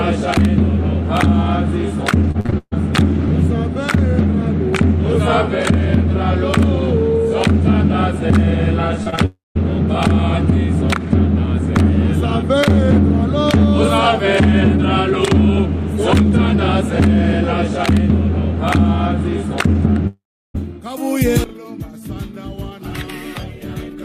la charita no pati, Santana se la vendra luz, Santana se la charita Caboyelo, masanda wana,